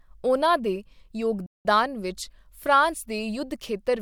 ਉਨ੍ਹਾਂ ਦੇ ਯੋਗਦਾਨ ਵਿੱਚ ਫਰਾਂਸ ਦੇ ਯੁੱਧਖੇਤਰ